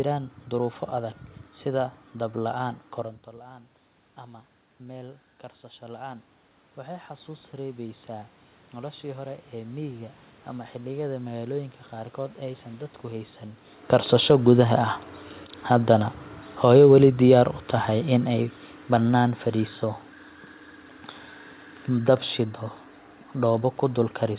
jiraan duruufo adag sida dab la’aan, koronto la’aan, ama meel karsasho la’aan. Waxay xusuus reebeysaa noloshii hore ee miyiga ama xilliyada magaalooyinka qaarkood aysan dadku haysan karsasho gudaha ah, haddana hooyo weli diyaar u tahay in ay bannaan fadhiso, dab shido, dhoobo ku dul kariso,